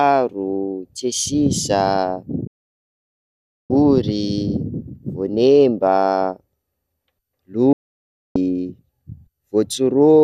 kabaro, tsiasisa, voanjobory, voanemba, lojy,